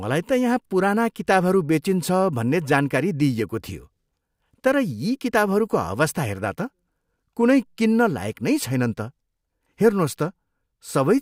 मलाई त यहाँ पुराना किताबहरू बेचिन्छ भन्ने जानकारी दिइएको थियो। तर यी किताबहरूको अवस्था हेर्दा त कुनै किन्न लायक नै छैनन् त! हेर्नुहोस् त, सबै